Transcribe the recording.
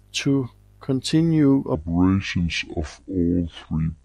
to continue operations of all three